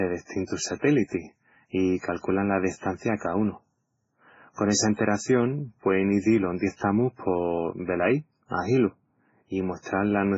de destintus satélitis i calculan la destancia a caúnu. Con essa enteración, puein izil ondi estamus pos, velaí, a hilu, i muestral la